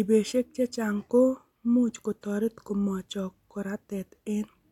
Ribeshek chechang' ko much kotoret komo chok koratet eng'